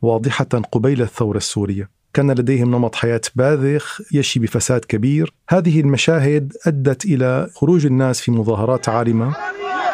واضحه قبيل الثوره السوريه. كان لديهم نمط حياه باذخ يشي بفساد كبير، هذه المشاهد ادت الى خروج الناس في مظاهرات عارمه